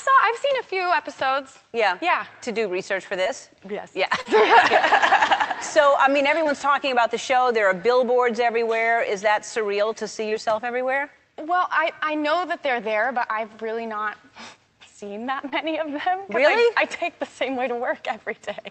saw. I've seen a few episodes. Yeah. Yeah. To do research for this. Yes. Yeah. so, I mean, everyone's talking about the show. There are billboards everywhere. Is that surreal to see yourself everywhere? Well, I I know that they're there, but I've really not seen that many of them. Really? I, I, take the same way to work every day.